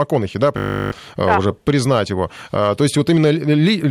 МакКонахи, да, э, да. уже признать его его. А, то есть вот именно, ли,